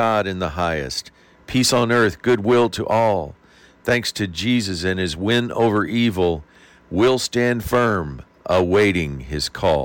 God in the highest, peace on earth, goodwill to all. Thanks to Jesus and his win over evil, we'll stand firm, awaiting his call.